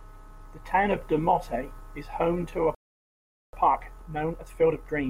The town of DeMotte is home to a park known as Field of